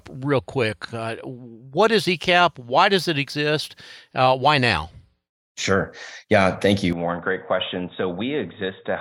real quick. what is ECAP? Why does it exist? why now? Sure. Yeah. Thank you, Warren. Great question. So, we exist to